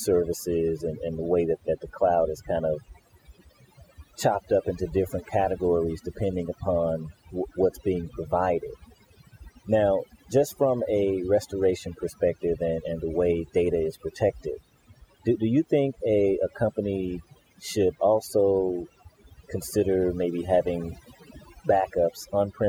services and, and the way that that the cloud is kind of chopped up into different categories depending upon w- what's being provided now just from a restoration perspective and, and the way data is protected do, do you think a, a company should also consider maybe having backups on